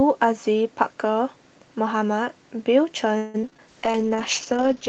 Aziz Pakkeer Mohamed Bill Chen and Nasir